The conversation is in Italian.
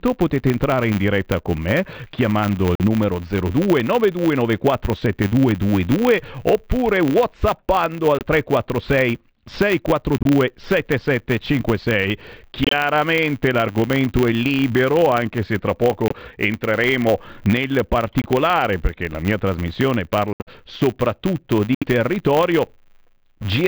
potete entrare in diretta con me chiamando il numero 02 9294 7222 oppure whatsappando al 346 642 7756. Chiaramente l'argomento è libero, anche se tra poco entreremo nel particolare, perché la mia trasmissione parla soprattutto di territorio